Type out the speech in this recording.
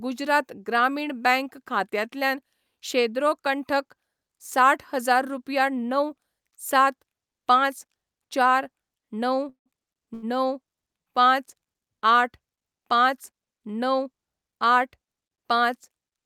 Gujarat Gramin bank खात्यांतल्यान शेद्रो कंठक क साठ हजार रुपया णव, सात, पांच, चार, णव, णव, पांच, आठ, पांच, णव, आठ, पांच,